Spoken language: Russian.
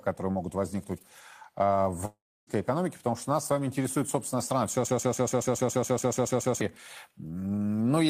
которые могут возникнуть Э, в экономике, потому что нас с вами интересует собственная страна. Все мере, ну,